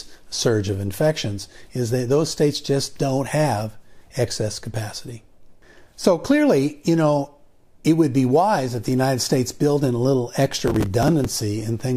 surge of infections is that those states just don't have excess capacity. So clearly, you know, it would be wise if the United States built in a little extra redundancy in things